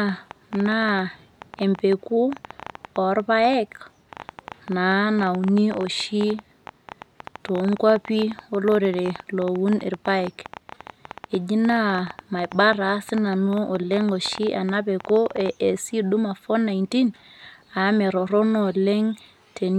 naa empeku oorpaek naa nauni oshi toonkuapi olorere looun irpaek. Eji naa maiba taa sinanu oleng' oshi ena peku e SC duma419 aamee torrono oleng'